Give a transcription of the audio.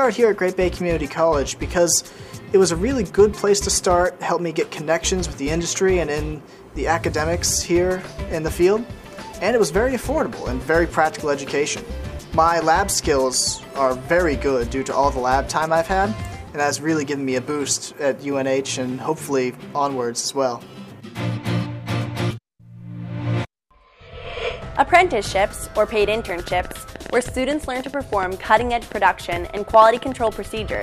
here at Great Bay Community College because it was a really good place to start, helped me get connections with the industry and in the academics here in the field, and it was very affordable and very practical education. My lab skills are very good due to all the lab time I've had, and that's really given me a boost at UNH and hopefully onwards as well. Apprenticeships, or paid internships, where students learn to perform cutting-edge production and quality control procedures,